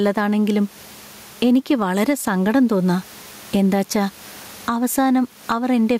നല്ലതാണെങ്കിലും എനിക്ക് വളരെ സങ്കടം തോന്നാ, എന്താച്ച അവസാനം അവർ എന്‍റെ